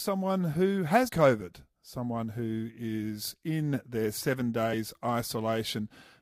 someone who has COVID, someone who is in their seven days isolation